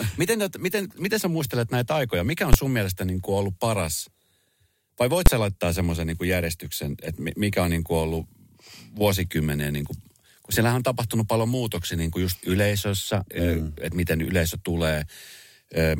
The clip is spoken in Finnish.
miten, miten, miten sä muistelet näitä aikoja? Mikä on sun mielestä niin kuin ollut paras? Vai voit sä laittaa semmoisen niin järjestyksen, että mikä on niin kuin ollut vuosikymmenen niin kuin kun siellähän on tapahtunut paljon muutoksia niin kuin just yleisössä, e, mm. että miten yleisö tulee, e,